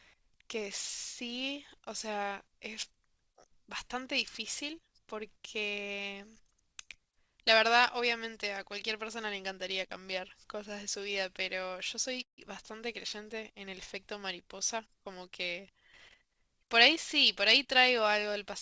que sí, o sea, es bastante difícil porque la verdad, obviamente a cualquier persona le encantaría cambiar cosas de su vida, pero yo soy bastante creyente en el efecto mariposa, como que por ahí sí, por ahí traigo algo del